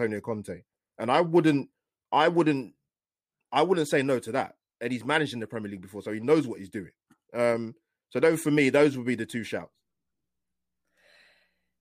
Antonio Conte, and I wouldn't, I wouldn't, I wouldn't say no to that. And he's managed in the Premier League before, so he knows what he's doing. Um, so those for me, those would be the two shouts.